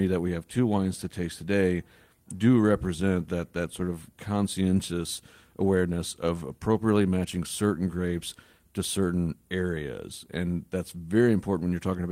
that we have two wines to taste today do represent that that sort of conscientious awareness of appropriately matching certain grapes to certain areas, and that's very important when you're talking